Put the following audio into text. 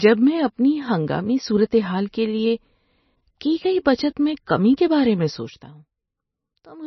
جب میں اپنی ہنگامی صورتحال کے لیے کی گئی بچت میں کمی کے بارے میں سوچتا ہوں تو